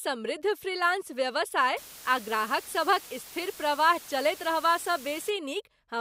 समृद्ध फ्रीलांस व्यवसाय आ ग्राहकसभक स्थिर प्रवाह चलैत रहबासँ बेसी नीक